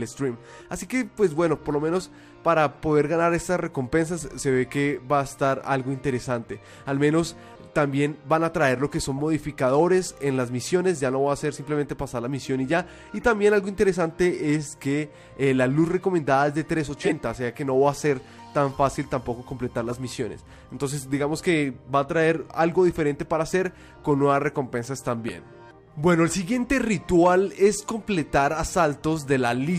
stream. Así que, pues bueno, por lo menos para poder ganar estas recompensas se ve que va a estar algo interesante. Al menos también van a traer lo que son modificadores en las misiones, ya no va a ser simplemente pasar la misión y ya. Y también algo interesante es que eh, la luz recomendada es de 380, o sea que no va a ser tan fácil tampoco completar las misiones. Entonces digamos que va a traer algo diferente para hacer con nuevas recompensas también. Bueno, el siguiente ritual es completar asaltos de la